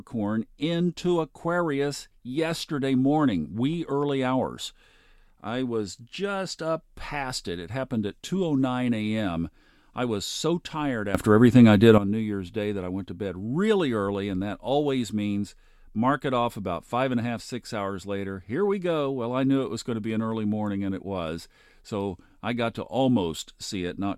Capricorn into Aquarius yesterday morning, wee early hours. I was just up past it. It happened at 2:09 a.m. I was so tired after everything I did on New Year's Day that I went to bed really early and that always means Mark it off about five and a half, six hours later. Here we go. Well, I knew it was going to be an early morning, and it was. So I got to almost see it, not